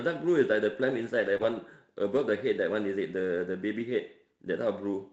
dark blue is like the pram inside that one above the head that one is it the the baby head that type of blue